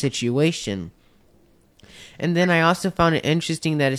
situation. And then I also found it interesting that it